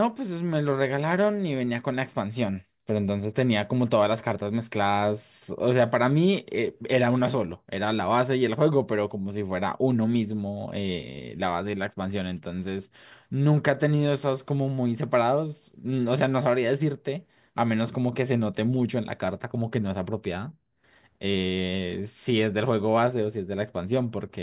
no, pues me lo regalaron y venía con la expansión, pero entonces tenía como todas las cartas mezcladas. O sea, para mí eh, era uno solo, era la base y el juego, pero como si fuera uno mismo eh, la base y la expansión. Entonces nunca he tenido esos como muy separados. Mm, O sea, no sabría decirte, a menos como que se note mucho en la carta como que no es apropiada. eh, si es del juego base o si es de la expansión, porque